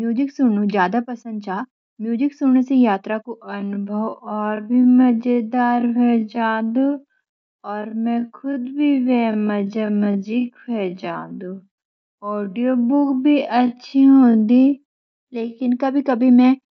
म्युजिक सुन नू ज़्यादा पसंद छ। म्युजिक सुन सी यात्रा कू अनुभव और भी मजेदार हम जांदू और मैं खुद भी वि मजा मजी ख्वे जांदो। ऑडियो बुक भी अच्छी होंदी लेकिन कभी-कभी मैं